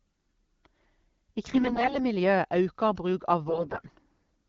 I kriminelle miljø aukar bruk av våpen.